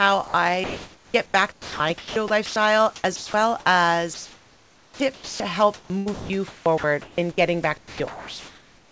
how I get back to my keto lifestyle as well as tips to help move you forward in getting back yours.